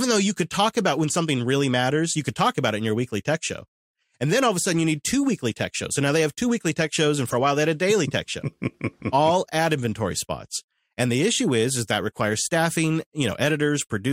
though you could talk about when something really matters, you could talk about it in your weekly tech show. And then all of a sudden you need two weekly tech shows. So now they have two weekly tech shows, and for a while they had a daily tech show. all ad inventory spots. And the issue is, is that requires staffing, you know, editors,